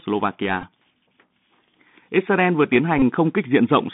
Slovakia. Israel vừa tiến hành không kích diện rộng sẵn